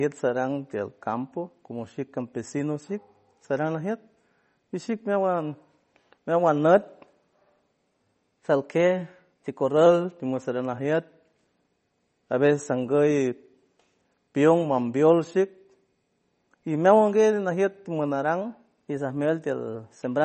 saran tiel campo como shik campesino shik saran najiet y shik meawan meawan nüt salkiej tikurrol timush saran najiet a ves sanguy pion mambiol shik y meawan gue najiet timunaran isaj muelt tiel sembrando